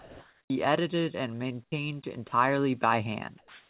be edited and maintained entirely by hand.